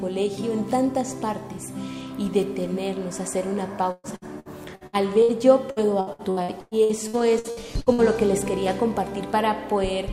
colegio, en tantas partes. Y detenernos, hacer una pausa. Al ver yo puedo actuar y eso es como lo que les quería compartir para poder